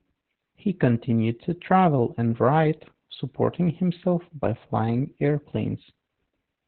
He continued to travel and write, supporting himself by flying airplanes.